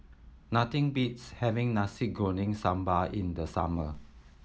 nothing beats having Nasi Goreng Sambal in the summer